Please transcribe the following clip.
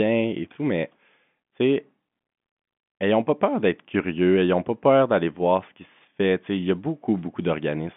vient et tout, mais, tu sais, ayons pas peur d'être curieux, ayons pas peur d'aller voir ce qui se fait. Tu sais, il y a beaucoup, beaucoup d'organismes,